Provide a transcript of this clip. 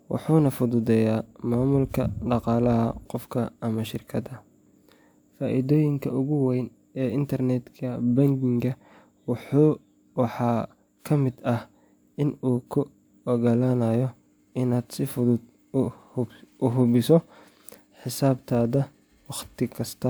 wuxuuna fududeeyaa maamulka dhaqaalaha qofka ama shirkadda. Faa’iidooyinka ugu waaweyn ee Internet Banking waxaa ka mid ah in uu kuu oggolaanayo inaad si fudud u hubiso xisaabtaada wakhti kasta